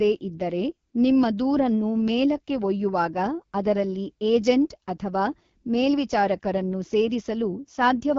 ಇದ್ದರೆ, ನಿಮ್ಮ ದೂರನ್ನು ಮೇಲಕ್ಕೆ ಒಯ್ಯುವಾಗ ಅದರಲ್ಲಿ ಏಜೆಂಟ್ ಅಥವಾ ಮೇಲ್ವಿಚಾರಕರನ್ನು ಸೇರಿಸಲು